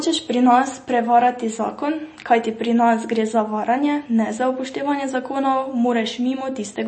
hočeš pri nas prevarati zakon, kajti pri nas gre za varanje, ne za upoštevanje zakonov, moraš mimo tiste